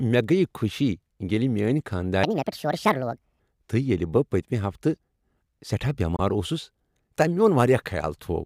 مےٚ گٔیہ خوشی ییٚلہِ میٛانہِ خانٛدارنہِ مےٚ پیٚٹھ شورٕ شَر لوگ تہٕ ییلہِ بہٕ پٔتۍمہِ ہفتہٕ سیٹھاہ بیمار اوسُس تٔمۍ میون واریاہ خیال تھوو۔